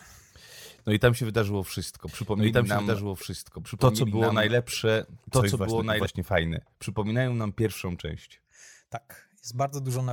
No i tam się wydarzyło wszystko. Przypomnieli nam to, co było najlepsze, co jest właśnie, właśnie fajne. Przypominają nam pierwszą część. Tak, jest bardzo dużo